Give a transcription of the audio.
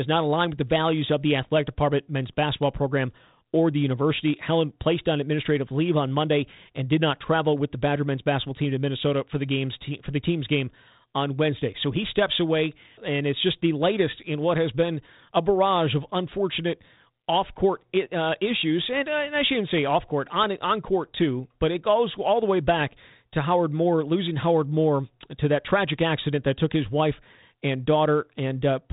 does not align with the values of the athletic department, men's basketball program, or the university. Helland placed on administrative leave on Monday and did not travel with the Badger men's basketball team to Minnesota for the games te- for the team's game on Wednesday. So he steps away, and it's just the latest in what has been a barrage of unfortunate off court uh, issues, and, uh, and I shouldn't say off court, on, on court too, but it goes all the way back to Howard Moore, losing Howard Moore to that tragic accident that took his wife and daughter and uh, put